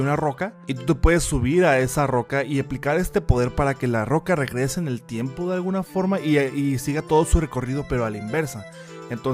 una roca y tú te puedes subir a esa roca y aplicar este poder para que la roca regrese en el tiempo de alguna forma y, y siga todo su recorrido pero a la inversa. Entonces,